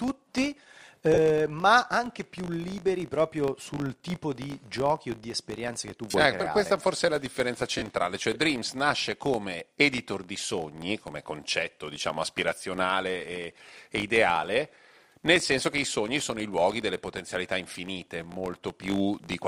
tutti eh, ma anche più liberi proprio sul tipo di giochi o di esperienze che tu vuoi eh, creare. questa forse è la differenza centrale, cioè Dreams nasce come editor di sogni, come concetto diciamo aspirazionale e, e ideale, nel senso che i sogni sono i luoghi delle potenzialità infinite, molto più di